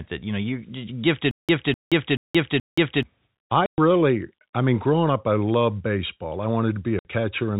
that you know you gifted I really, I mean, growing up, I loved baseball. I wanted to be a catcher in